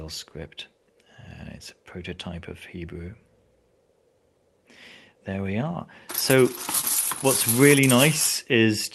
script, uh, it's a prototype of Hebrew. There we are. So, what's really nice is